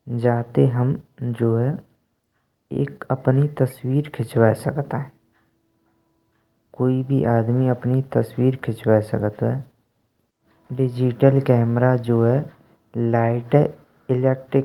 जाते हम जो है एक अपनी तस्वीर खिंचवाए सकतें । कोई भी आदमी अपनी तस्वीर खिंचवाए सकेतोय, डिजिटल कैमरा जो है लिखतेय इलेक्ट्रिकल